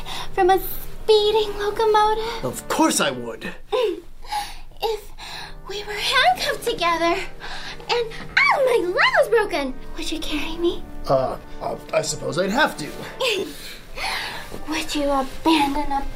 from a speeding locomotive? Of course I would. If we were handcuffed together and oh, my leg was broken, would you carry me? Uh, uh I suppose I'd have to. Would you abandon a